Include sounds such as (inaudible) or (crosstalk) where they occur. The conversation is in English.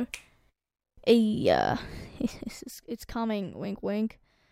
a uh, (laughs) it's, it's coming, wink, wink.